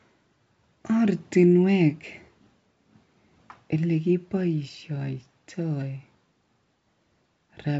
Ortinwek elekiboishoitoi